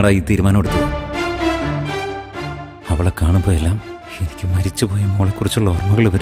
ഈ തീരുമാനം എടുത്തത് അവളെ കാണുമ്പോൾ എനിക്ക് മരിച്ചുപോയ മോളെക്കുറിച്ചുള്ള ഓർമ്മകൾ